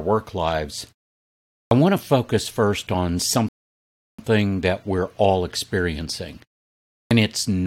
work lives. want to focus first on something that we're all experiencing, and it's